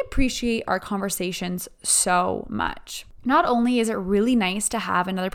appreciate our conversations so much. Not only is it really nice to have another